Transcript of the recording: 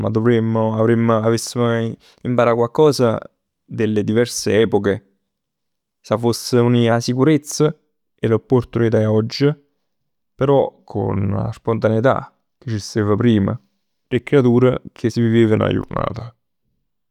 ma dovremmo, avremmo, avessimo imparà coccos delle diverse epoche. S'avess unì 'a sicurezza e l'opportunità 'e oggi. Però con spontaneità che c' stev prim, d' 'e creatur ca s' vivevan 'a jurnat.